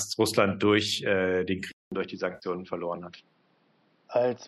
Russland durch äh, den Krieg und durch die Sanktionen verloren hat. Als